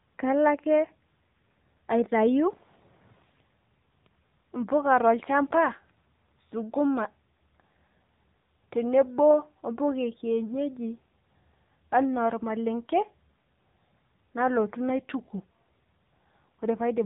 kale ake aiyatu, mpiku tolchampa, suguma, tenebo o mpuka e kienyeji anaa olmaalenke. nalotu naituku, ore pee aidip